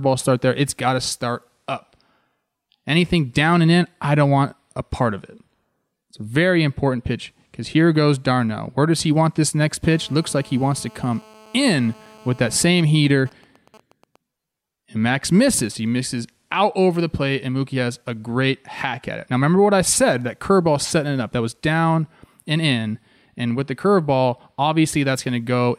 start there. It's got to start Anything down and in, I don't want a part of it. It's a very important pitch because here goes d'Arnaud. Where does he want this next pitch? Looks like he wants to come in with that same heater. And Max misses. He misses out over the plate, and Mookie has a great hack at it. Now, remember what I said that curveball setting it up. That was down and in. And with the curveball, obviously that's going to go